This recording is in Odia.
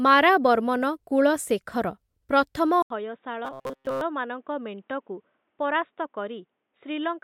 ମାରାବର୍ମନ କୁଳଶେଖର ପ୍ରଥମ ହୟଶାଳ ଓ ଚୋଳମାନଙ୍କ ମେଣ୍ଟକୁ ପରାସ୍ତ କରି ଶ୍ରୀଲଙ୍କା